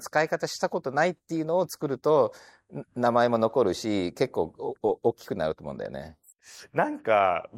使い方したことないっていうのを作ると名前も残るし結構大きくなると思うんだよね。なんか